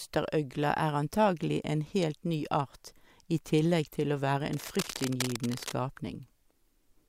Monsterøgla er antagelig en helt ny art, i tillegg til å være en fryktinngytende skapning.